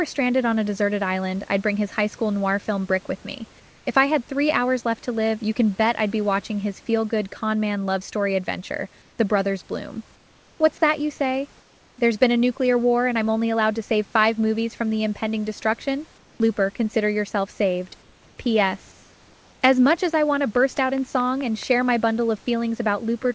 were stranded on a deserted island, I'd bring his high school noir film Brick with me. If I had three hours left to live, you can bet I'd be watching his feel good con man love story adventure, The Brothers Bloom. What's that, you say? There's been a nuclear war and I'm only allowed to save five movies from the impending destruction? Looper, consider yourself saved. P.S. As much as I want to burst out in song and share my bundle of feelings about Looper